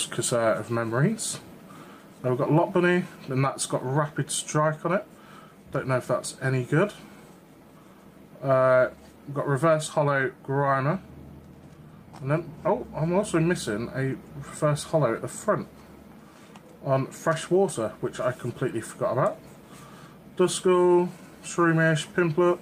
because uh, of memories. So we've got Lopunny, and that's got Rapid Strike on it. Don't know if that's any good. Uh, got reverse holo Grimer. And then, oh, I'm also missing a reverse holo at the front on fresh water, which I completely forgot about. Duskull, Shroomish, Piplup.